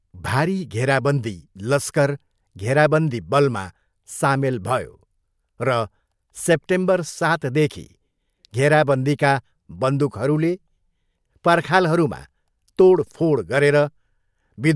भारी घेराबन्दी लस्कर घेराबन्दी बलमा सामेल भयो, र सेप्टेम्बर सातदेखि, घेराबन्दीका बन्दुकहरूले पर्खालहरूमा तोडफोड गरेर